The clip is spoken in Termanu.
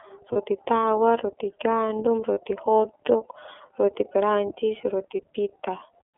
Roti tawar, roti gandum, roti hotdog, roti Perancis, roti pita.